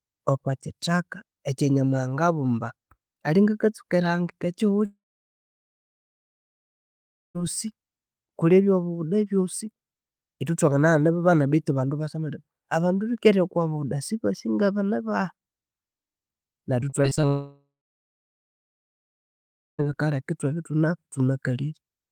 okokyithaka ekyanyamuhanga abumba alhinga akatsuka erihangika ekihugho yosi kulhi ebyobuwuda bosi yithwe thwanganaghana bibana bethu abandu yibasamalhira abandu abikere oko buwuda sibasinganibahi nethu thwayisangana bikalyeka yithuneho thunakalire